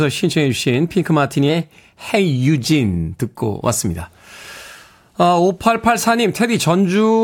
신청해 주신 핑크 마티니의 h e 유진 듣고 왔습니다. 아, 5884님, 테디 전주는